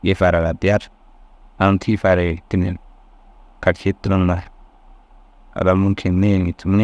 Gii farar addiyar amuki farar yertime, karcee turon na halas munkin niĩ niĩ